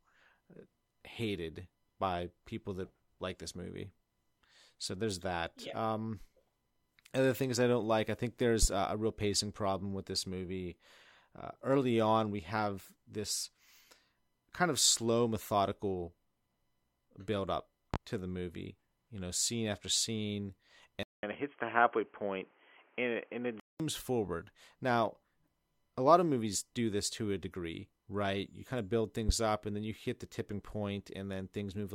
eh, hated by people that like this movie. So there's that. Yeah. Um, other things I don't like, I think there's a real pacing problem with this movie. Uh, early on, we have this kind of slow, methodical build up to the movie, you know, scene after scene, and then it hits the halfway point and it, and it zooms forward. Now, a lot of movies do this to a degree, right? You kind of build things up and then you hit the tipping point and then things move a